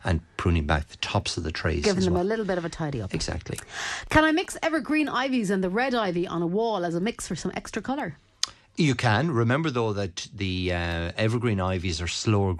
and pruning back the tops of the trees. Giving them well. a little bit of a tidy up. Exactly. Can I mix evergreen ivies and the red ivy on a wall as a mix for some extra colour? You can remember though that the uh, evergreen ivies are slower